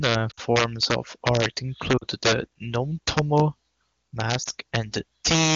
forms of art include the "n'tomo" mask and the Tyi